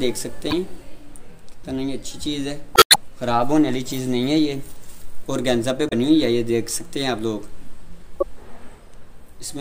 देख सकते हैं तो नहीं अच्छी चीज़ है ख़राब होने वाली चीज़ नहीं है ये और गेंजा पे बनी हुई है ये देख सकते हैं आप लोग इसमें